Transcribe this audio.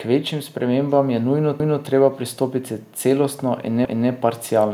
večjim spremembam je nujno treba pristopiti celostno in ne parcialno.